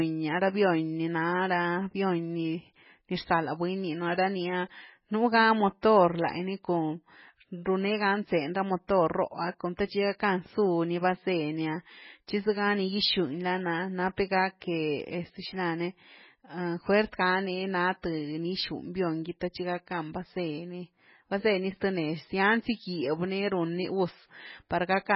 ah, ra vion’y ni na ra vion’y ní rza la buny rninu’ara ni’a nuuga motor lañ’nycom run negani zany ra motor róh ‘a com the tchi gackan zuuni vazé ni’ah tchi zëga ni gixuny lany ah nap ni que xilani fuert ga ni na th ni gyxun vion’gy the tchi gackamn vaséni, vaséni zth nez, zyan zy gíb ni run ni gus par gackan